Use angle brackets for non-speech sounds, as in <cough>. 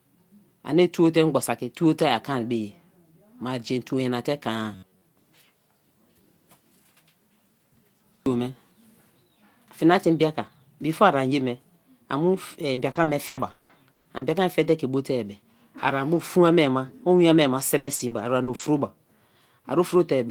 ani tuo te. me gboi saki tuo te a kon bei-e. ma jen tuo nyana te kon-a, <unintelligible> fina te mbia ka before an ye me. amu <hesitation> mbiaka me fe ba, a mbiaka me fe te ke bo te-e be, ara bu fuun amei ma. o win mei ma sele sin ba. ari ni fro ba ari ofuro te-e